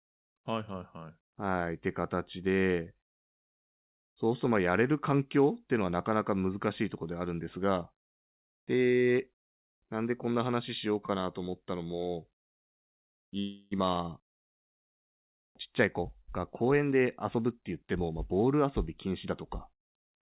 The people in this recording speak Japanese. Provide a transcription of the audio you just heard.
はいはいはい。はい、って形で、そうするとまあやれる環境っていうのはなかなか難しいところであるんですが、で、なんでこんな話しようかなと思ったのも、今、ちっちゃい子が公園で遊ぶって言っても、まあ、ボール遊び禁止だとか、